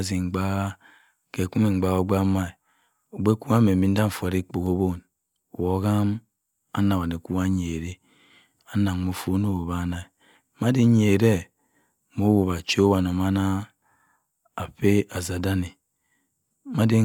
inse mbaake ma chi mbaak-o-gbak ma. opkei kwu kam mpen-pe kam ndi forr ekpo si owuna ob kam anna wanne kwu wa kam nyeri anna wu offuna ohanah wa dim yere mmo ese ka wanne asoph nchendene. madim-mkwun.